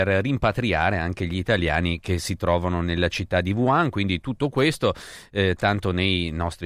rimpatriare anche gli italiani che si trovano nella città di Wuhan. Quindi tutto questo, eh, tanto nei nostri